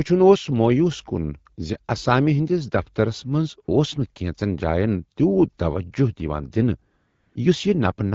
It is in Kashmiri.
وُچھُن اوس مویوس کُن زِ اسامہِ ہندِس دفترس منٛز اوس نہٕ کینٛژن جاین تیوت توجہ یوان دنہٕ یُس یہِ نپہٕ